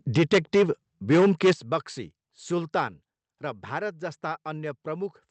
detective Byomkesh Bakshi, Sultan र भारत जस्ता अन्य प्रमुख